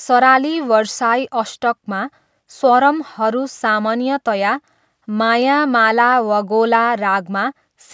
सराली वरसाई अष्टकमा स्वरम्‌हरू सामान्यतया मायामालावगोला रागमा,